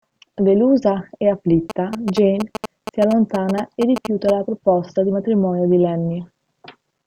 Delusa e afflitta, Jean si allontana e rifiuta la proposta di matrimonio di Lenny.